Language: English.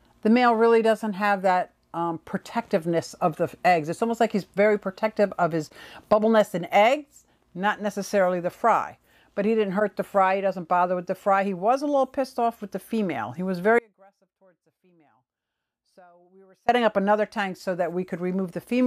the male really doesn't have that um, protectiveness of the eggs. It's almost like he's very protective of his bubble nest and eggs, not necessarily the fry. But he didn't hurt the fry. He doesn't bother with the fry. He was a little pissed off with the female. He was very setting up another tank so that we could remove the female